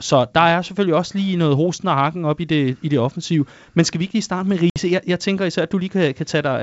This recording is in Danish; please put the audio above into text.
så der er selvfølgelig også lige noget hosten og hakken op i det, i det offensive. Men skal vi ikke lige starte med Riese? Jeg, jeg tænker især, at du lige kan, kan tage dig